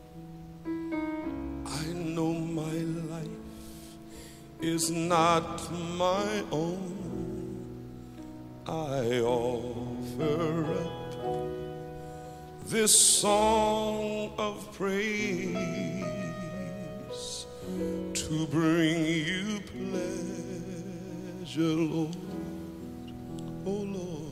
I know my life is not my own. I offer up this song of praise to bring you pleasure, Lord.